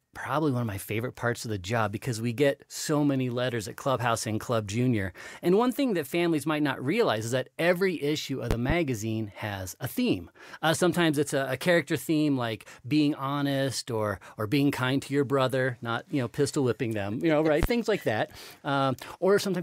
probably one of my favorite parts of the job because we get so many letters at Clubhouse and Club Junior. And one thing that families might not realize is that every issue of the magazine has a theme. Uh, sometimes it's a, a, character theme like being honest or or being kind to your brother, not you know pistol whipping them, you know, right? Things like that. Um, or sometimes